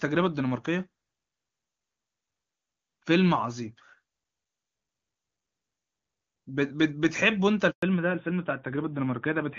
التجربه الدنماركيه فيلم عظيم بت... بت... بتحبه انت الفيلم ده الفيلم بتاع التجربه الدنماركيه ده